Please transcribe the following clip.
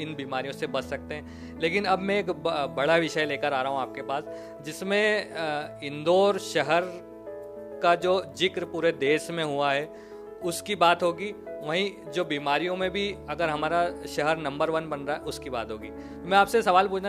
इन बीमारियों से बच सकते हैं लेकिन अब मैं एक बड़ा विषय लेकर आ रहा हूँ आपके पास जिसमें इंदौर शहर का जो जिक्र पूरे देश में हुआ है उसकी बात होगी वहीं जो बीमारियों में भी अगर हमारा शहर नंबर वन बन रहा है उसकी बात होगी मैं आपसे सवाल पूछना